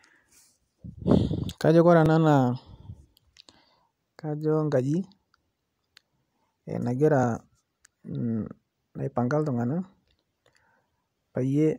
Kajo ore ena naa enkajit naipanga iltung'ana peyie